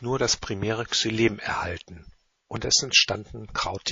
nur das primäre Xylem erhalten und es entstanden krautige